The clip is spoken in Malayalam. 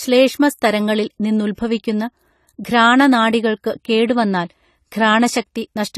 ശ്ലേഷ്മ സ്തരങ്ങളിൽ നിന്നുദ്ഭവിക്കുന്ന ഘ്രാണനാഡികൾക്കു കേടുവന്നാൽ ഘ്രാണശക്തി